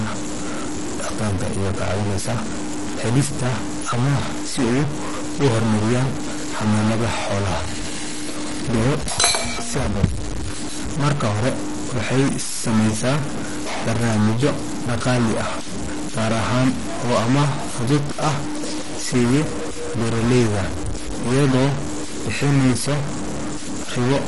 xoola-dhaqatada ka caawisaa helista amaah si ay u horumariyaan xanaanada xoolaha dhowr siyaabood. Marka hore, waxay sameysaa barnaamijyo dhaqaale oo gaar ah oo amaah fudud ah siiya beeraleyda, iyadoo bixisa ribo